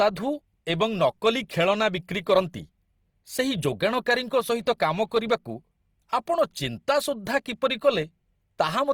ଅସାଧୁ, ଏବଂ ନକଲି ଖେଳନା ବିକ୍ରି କରନ୍ତି, ସେହି ଯୋଗାଣକାରୀଙ୍କ ସହିତ କାମ କରିବାକୁ ଆପଣ ଚିନ୍ତା ସୁଦ୍ଧା କିପରି କଲେ, ତାହା